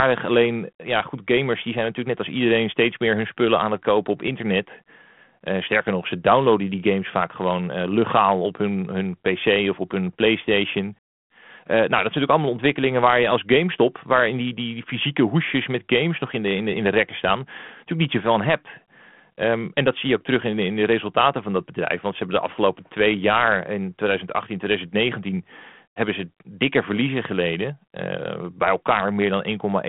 aardig. Alleen, ja, goed, gamers die zijn natuurlijk net als iedereen steeds meer hun spullen aan het kopen op internet. Eh, sterker nog, ze downloaden die games vaak gewoon uh, legaal op hun, hun PC of op hun PlayStation. Eh, nou, dat zijn natuurlijk allemaal ontwikkelingen waar je als GameStop, waarin die, die, die fysieke hoesjes met games nog in de, in de, in de rekken staan, natuurlijk niet zoveel van hebt. Ehm, en dat zie je ook terug in, in, de resultaten van dat bedrijf. Want ze hebben de afgelopen twee jaar, in 2018, 2019, hebben ze dikke verliezen geleden. Eh, bij elkaar meer dan